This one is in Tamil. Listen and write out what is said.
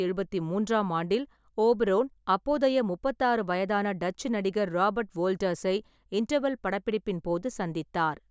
எழுபத்து மூன்றாம் ஆண்டில், ஓபரோன் அப்போதைய முப்பத்தாறு வயதான டச்சு நடிகர் ராபர்ட் வோல்டர்ஸை இன்டர்வெல் படப்பிடிப்பின் போது சந்தித்தார்.